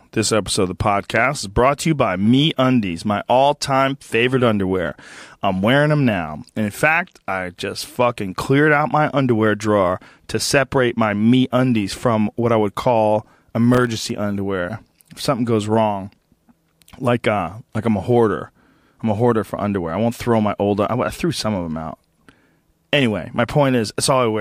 This episode of the podcast is brought to you by Me Undies, my all time favorite underwear. I'm wearing them now. And in fact, I just fucking cleared out my underwear drawer to separate my Me Undies from what I would call emergency underwear. If something goes wrong, like uh, like I'm a hoarder. I'm a hoarder for underwear. I won't throw my old. I threw some of them out. Anyway, my point is, it's all I